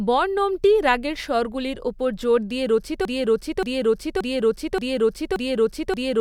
বর্ণমটি রাগের স্বরগুলির ওপর জোর দিয়ে রচিত